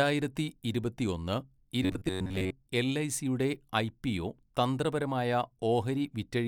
രണ്ടായിരത്തി ഇരുപത്തിയൊന്ന്, ഇരുപത്തിരണ്ടിലെ എൽഐസിയുടെ ഐപിഒ തന്ത്രപരമായ ഓഹരി